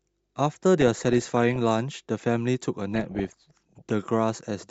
after their satisfying lunch the family took a nap with the grass as